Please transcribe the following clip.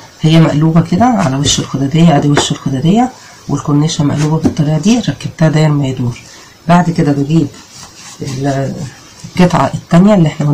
هي مقلوبه كده على وش الخدوديه ادي وش الخدوديه والكورنيشه مقلوبه بالطريقه دي ركبتها داير ما يدور بعد كده بجيب القطعة التانية اللي احنا